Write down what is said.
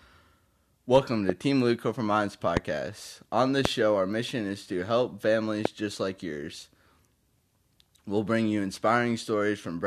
Welcome to Team Luke Hope for Minds podcast. On this show, our mission is to help families just like yours. We'll bring you inspiring stories from